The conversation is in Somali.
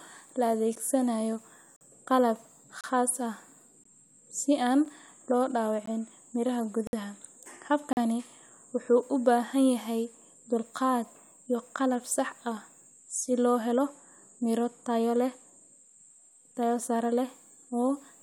laa adgsanayoh qalbka qasa ah sii an lo dawicin mira ah guda ha habkani wuxu ubahanyahay dulqad iyo qalab sax ah. si loo helo miro taya lah tayo sara lah oo